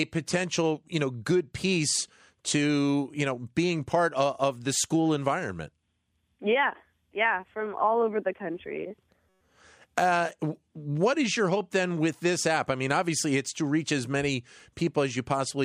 potential, you know, good piece to, you know, being part of, of the school environment. Yeah. Yeah, from all over the country. Uh, what is your hope then with this app? I mean, obviously, it's to reach as many people as you possibly